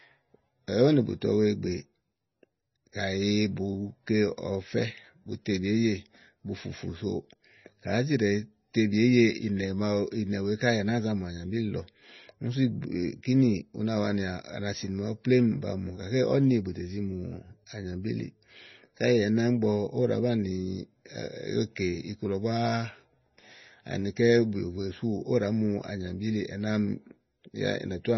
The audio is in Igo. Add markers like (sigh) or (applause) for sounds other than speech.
ówò nì bùtɔgbe ìgbè kàyi bùú ke ɔfɛ́, butebì èyè bu fùfùso, ka àá zi ɖèe te bì éyè ìnɛ̀ màa ínɛ̀ wèe káèè à nàáa za mù ànyàmbílì lɔ. úní súù ìgb kínì u nawanìà nàsìnì màawu plémúù ba mù gàké ɔ̀nì bù tè zi mù ànyàm bílìì káèè ɛnɛ́ àámi ígbɔ ówò ɖàá banìi (hesitation) ekè iku lɔ búá anikɛ́ bùyòvoè súù ówò ɖàá mu ànyàmbílì ɛnɛ́ àámi. Yá ì nà túà